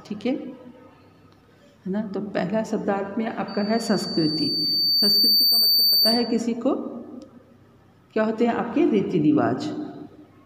ठीक है है ना तो पहला शब्दार्थ में आपका है संस्कृति संस्कृति का मतलब पता है किसी को क्या होते हैं आपके रीति रिवाज